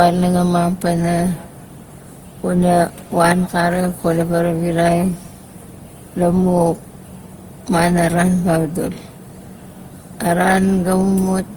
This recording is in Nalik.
nanga mam pana wana wan karik wana varavirai la mu mana ran faudul a ran ga mumut